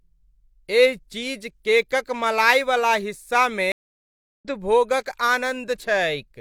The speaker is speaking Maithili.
एहि चीजकेक क मलाईवला हिस्सामे भोगक आनन्द छैक।